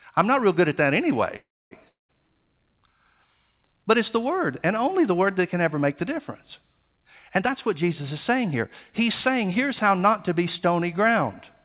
I'm not real good at that anyway. But it's the word, and only the word that can ever make the difference. And that's what Jesus is saying here. He's saying, here's how not to be stony ground